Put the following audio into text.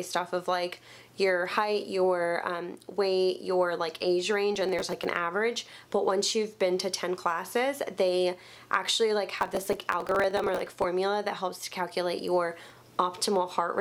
based off of like your height, your um, weight, your like age range, and there's like an average. But once you've been to 10 classes, they actually like have this like algorithm or like formula that helps to calculate your optimal heart